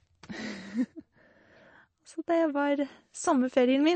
Så det var sommerferien min.